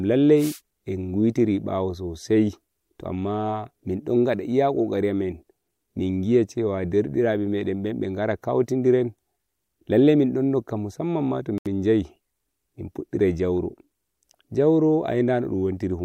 lallai en guitiri bawo sosai to amma min don gada iya kokariamin mingiya cewa derbirabemeden me gara kawtediren lalla min don dokka musamman ma to min jehi min puddirai jauro jauro da nodumwontirifu